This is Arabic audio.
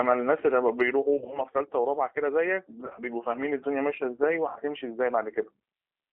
الناس اللي بقى بيروحوا وهم في ثالثه ورابعه كده زيك لا بيبقوا فاهمين الدنيا ماشيه ازاي وهتمشي ازاي بعد كده